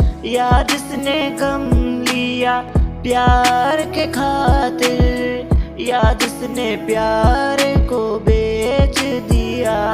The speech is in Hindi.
किया प्यार के खातिर याद उसने प्यार को बेच दिया